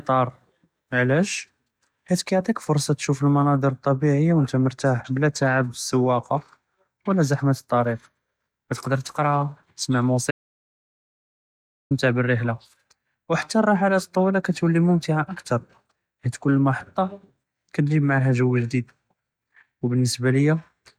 עלאש؟ חית יעטיכ פורסה תשוף אלמנאט'ר טביעיה ואנת מרתאח בלא תעב אלסואקה ולא זחמת אטריק כתקדר תקרא، אסמע מוסיקא כתסתמתע ברח'לה، אוא חתה אלרח'לאת אלטווילה כאתולי מומתעה אכתר חית כל מחטה כאתג'יב מעהא ג'ו ג'דיד، אוא ובאלניסבה לי